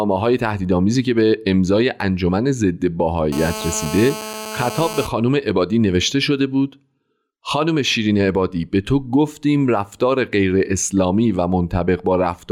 نامه های تهدیدآمیزی که به امضای انجمن ضد باهاییت رسیده خطاب به خانم عبادی نوشته شده بود خانم شیرین عبادی به تو گفتیم رفتار غیر اسلامی و منطبق با رفتار